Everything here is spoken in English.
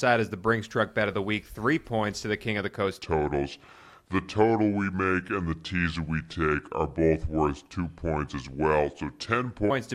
side is the Brinks Truck bet of the week, three points to the King of the Coast totals. The total we make and the teaser we take are both worth two points as well. So 10 points to